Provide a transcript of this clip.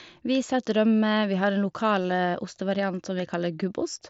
Vi setter rømme, vi har en lokal ostevariant som vi kaller Gubbost.